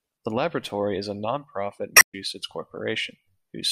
The Laboratory is a non-profit Massachusetts corporation, whose